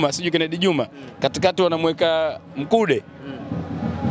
sijui Kennedy Juma, katikati wanamweka Mkude,